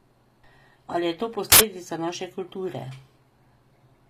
Ali je to posledica naše kulture?